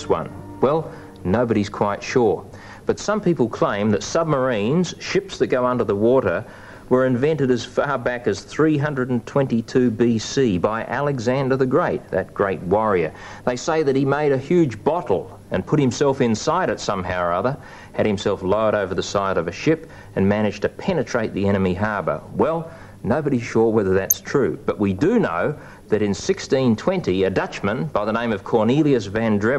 one? Well, nobody's quite sure. But some people claim that submarines, ships that go under the water, were invented as far back as 322 BC by Alexander the Great, that great warrior. They say that he made a huge bottle and put himself inside it somehow or other, had himself lowered over the side of a ship and managed to penetrate the enemy harbour. Well, Nobody's sure whether that's true, but we do know that in 1620, a Dutchman by the name of Cornelius van